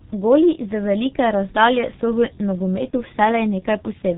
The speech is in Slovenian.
Goli z velike razdalje so v nogometu vselej nekaj